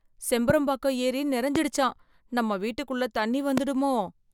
செம்பரம்பாக்கம் ஏரி நிறைஞ்சிடுச்சான் நம்ம வீட்டுக்குள்ள தண்ணி வந்துடுமோ!